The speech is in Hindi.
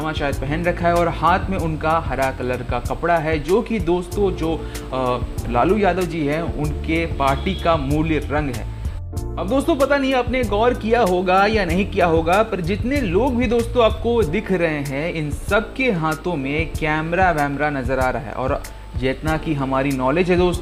शायद पहन रखा है और हाथ में उनका हरा कलर का कपड़ा है जो कि दोस्तों जो लालू यादव जी हैं उनके पार्टी का मूल्य रंग है अब दोस्तों पता नहीं आपने गौर किया होगा या नहीं किया होगा पर जितने लोग भी दोस्तों आपको दिख रहे हैं इन सब के हाथों में कैमरा वैमरा नज़र आ रहा है और जितना कि हमारी नॉलेज है दोस्तों